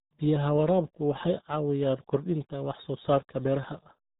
Biyaha waraabku waxay caawiyaan kordhinta wax soo saarka beeraha.